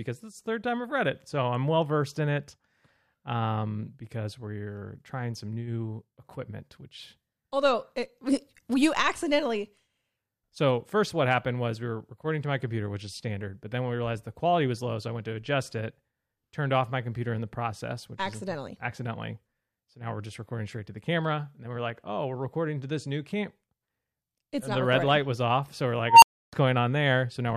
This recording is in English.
because this the third time I've read it. So I'm well versed in it um, because we're trying some new equipment, which. Although it, you accidentally. So, first, what happened was we were recording to my computer, which is standard. But then we realized the quality was low, so I went to adjust it, turned off my computer in the process, which accidentally. accidentally. So now we're just recording straight to the camera. And then we're like, oh, we're recording to this new cam- it's the red light was off, so we're like, going on there? So now